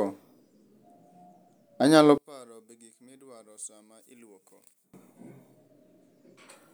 Anyalo paro be gik midwaro sama iluoko